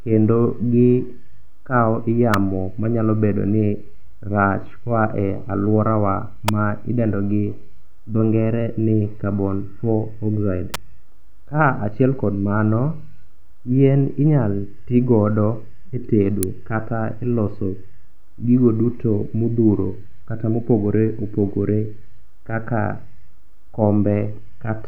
kendo gikawo yamo manyalo bedo ni rach, koa e alworawa ma idendo gi dho ngere ni carbon four oxide[ca] ka achiel kod mano, yien inyalo ti godo e tedo kata e loso gigo duto modhuro kata mopogore opogore kaka kombe, kata